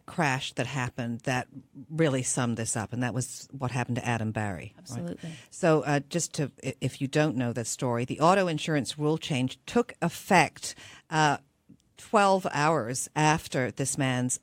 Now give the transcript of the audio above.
crash that happened that really summed this up, and that was what happened to Adam Barry. Absolutely. Right? So, uh, just to, if you don't know that story, the auto insurance rule change took effect. Uh, 12 hours after this man's